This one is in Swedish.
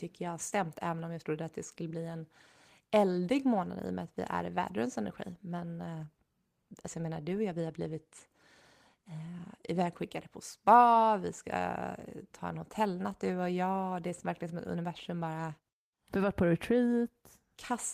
tycker jag har stämt även om jag trodde att det skulle bli en eldig månad i och med att vi är i vädrens energi. Men eh, alltså jag menar du och jag, vi har blivit eh, ivägskickade på spa, vi ska ta en hotellnatt du och jag. Det är verkligen som att universum bara... Du har varit på retreat. Kastar